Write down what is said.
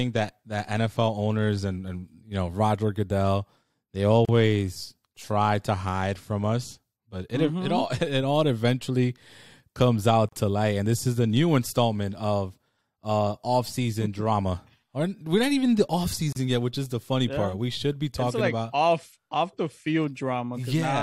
that that NFL owners and, and you know Roger Goodell, they always try to hide from us but it mm-hmm. it, all it all eventually comes out to light, and this is the new installment of uh off season mm-hmm. drama. we're not even the off season yet, which is the funny yeah. part. We should be talking like about off off the field drama because yeah. now